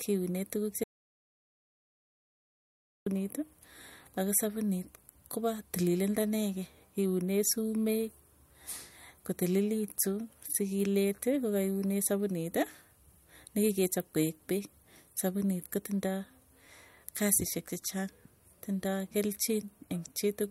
kiunee tuguk sapuniti ako sapunit kopa tililindo nekei kiune sumek, kotililitu sikileti kokaiunee sapuniti, nikikechap koek peek. Sapunit kotindoo kasisiekchechang tindoo kelchin eng chitukul